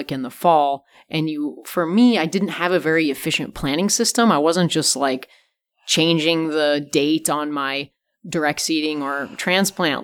in the fall and you for me I didn't have a very efficient planning system. I wasn't just like changing the date on my direct seeding or transplant